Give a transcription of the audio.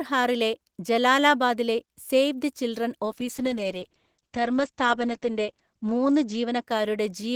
നംഗർഹാറിലെ ജലാലാബാദിലെ Save the Children ഓഫീസിനുനേരെ ധര്‍മസ്ഥാപനത്തിന്‍റെ മൂന്ന് ജീവനക്കാരുടെ